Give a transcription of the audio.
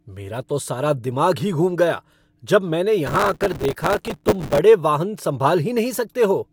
मेरा तो सारा दिमाग ही घूम गया जब मैंने यहां आकर देखा कि तुम बड़े वाहन संभाल ही नहीं सकते हो।